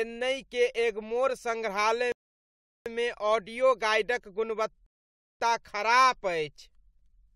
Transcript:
चेन्नई के एग्मोर संग्रहालयमे ऑडियो गाइडक गुणवत्ता खराप अछि।